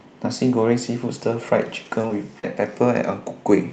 Nasi Goreng Seafood Stir Fried Chicken with Black Pepper and Ang Ku Kueh